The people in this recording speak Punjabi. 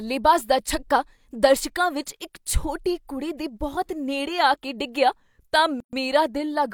ਬੱਲੇਬਾਜ਼ ਦਾ ਛੱਕਾ ਦਰਸ਼ਕਾਂ ਵਿੱਚ ਇੱਕ ਛੋਟੀ ਕੁੜੀ ਦੇ ਬਹੁਤ ਨੇੜੇ ਆ ਕੇ ਡਿੱਗਿਆ ਤਾਂ ਮੇਰਾ ਦਿਲ